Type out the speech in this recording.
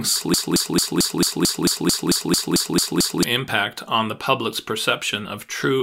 sleep impact on the public's perception of true